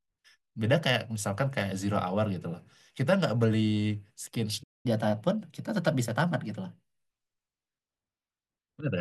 beda kayak misalkan kayak Zero Hour gitu loh kita nggak beli skin senjata pun kita tetap bisa tamat gitu loh bener